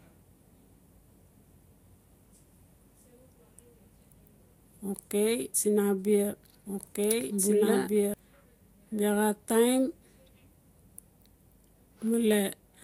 okay siin abia bula baxa taim mela